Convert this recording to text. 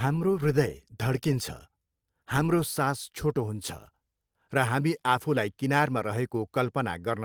हाम्रो हृदय धड्किन्छ, हाम्रो सास छोटो हुन्छ, र हामी आफूलाई किनारमा रहेको कल्पना गर्न